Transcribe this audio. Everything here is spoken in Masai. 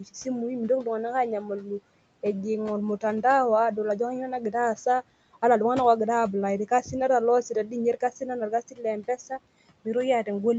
ewosh isimui mitoki iltung'anak aanyamalu ejing ormutantao aadol ajo kanyoo nagira aasa ata iltung'anak oosisho te M-pesa meitoki aata